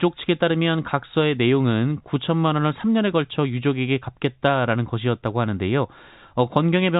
유족 측에 따르면 각서의 내용은 9천만 원을 3년에 걸쳐 유족에게 갚겠다라는 것이었다고 하는데요. 어, 권경애